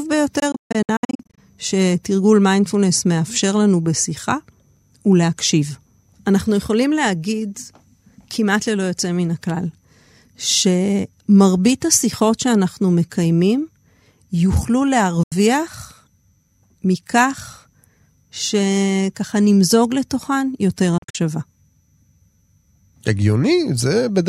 ביותר בעיניי שתרגול מיינדפולנס מאפשר לנו בשיחה הוא להקשיב. אנחנו יכולים להגיד, כמעט ללא יוצא מן הכלל, שמרבית השיחות שאנחנו מקיימים יוכלו להרוויח מכך שככה נמזוג לתוכן יותר הקשבה. הגיוני, זה